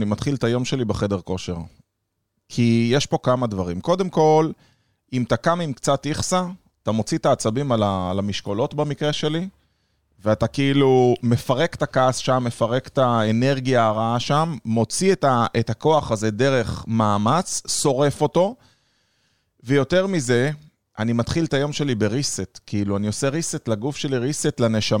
מתחיל את היום שלי בחדר כושר. כי יש פה כמה דברים. קודם כל, אם אתה קם עם קצת איכסה, אתה מוציא את העצבים על, ה, על המשקולות במקרה שלי, ואתה כאילו מפרק את הכעס שם, מפרק את האנרגיה הרעה שם, מוציא את, ה, את הכוח הזה דרך מאמץ, שורף אותו, ויותר מזה, אני מתחיל את היום שלי בריסט, כאילו, אני עושה ריסט לגוף שלי, ריסט לנשמה